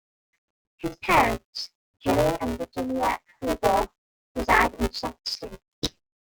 His parents, Jimmie and Virginia Hobaugh, reside in Sault Ste.